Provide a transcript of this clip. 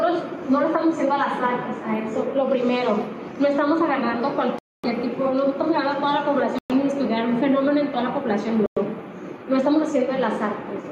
no lo estamos haciendo a las artes a eso, lo primero. No estamos agarrando cualquier tipo, no estamos agarrando a toda la población y estudiar un fenómeno en toda la población, no. No estamos haciendo las las artes. Pues.